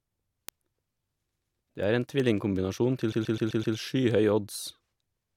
Det er en tvillingkombinasjon til skyhøy odds.